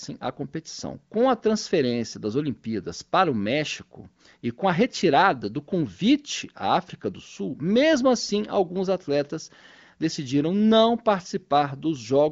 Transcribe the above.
a competição. Com a transferência das Olimpíadas para o México e com a retirada do convite à África do Sul, mesmo assim, alguns atletas decidiram não participar dos Jogos